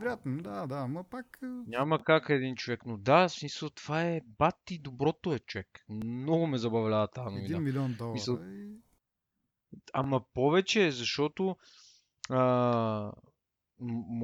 най-вероятно, да, да, ма пак... Е, Няма как един човек, но да, в смисъл това е бати доброто е човек. Много ме забавлява тази новина. Един милион долара. Мисъл... Ама повече, е, защото а, може